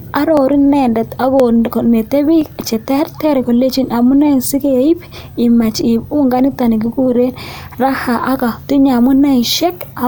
akoneti piik tukuk chekoron akopo